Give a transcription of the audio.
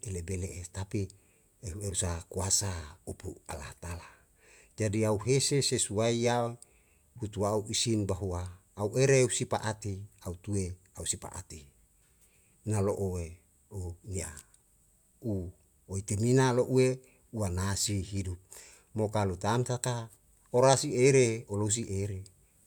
e lebe le'e tapi eu ehu sa kuasa upu ala hatala jadi yau hese sesuai ya hutuwau isin bahwa au ere usi pa ati au tue ua sipa'ati nalo'oe uhu nia u oetimina lo'ue wana si hidup mo kalu tam taka orasi ere olusi ere